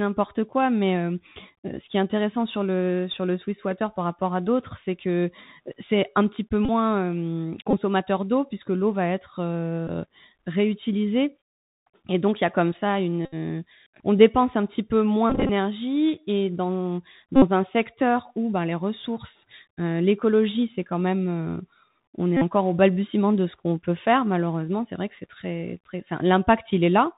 n'importe quoi, mais ce qui est intéressant sur le sur le Swiss Water par rapport à d'autres, c'est que c'est un petit peu moins consommateur d'eau puisque l'eau va être réutilisée et donc il y a comme ça une on dépense un petit peu moins d'énergie et dans, dans un secteur où ben, les ressources, l'écologie, c'est quand même on est encore au balbutiement de ce qu'on peut faire. Malheureusement, c'est vrai que c'est très, très... l'impact, il est là.